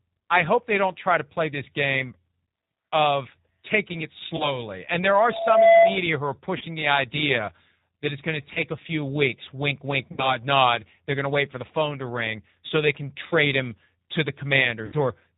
I hope they don't try to play this game of taking it slowly. And there are some in the media who are pushing the idea that it's going to take a few weeks. Wink, wink, nod. They're going to wait for the phone to ring so they can trade him to the commanders or